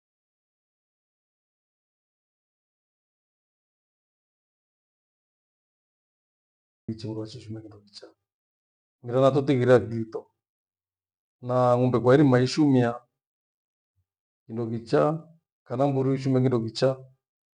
iichi mndu achiishumia kindo kicha. Mera nato tighire jito na ng'ombe kwa irima ishumia, kindo kichaa kana mburi ishumia kindo kichaa